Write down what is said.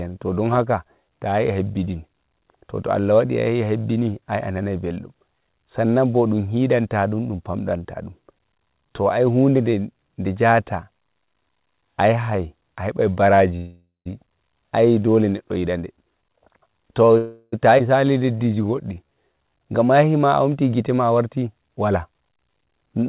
kenan to don haka tayi a hebbidiri to Allah waɗi ayahi a hebbini ai a nanai belɗum san nan bo dum hiɗanta ɗum duk famɗanta ɗum to ai hude den de jataa a yahai a heɓai baraji ai dole neddo yiɗa de to tayi misaliji ngoddi ngam a yahi ma a omti ngite ma a warti wala ɗum